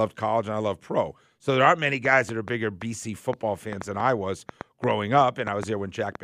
loved college and I loved pro. So there aren't many guys that are bigger BC football fans than I was growing up. And I was there when Jack